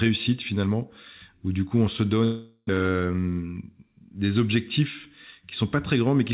réussites finalement où du coup on se donne des objectifs qui sont pas très grands mais qui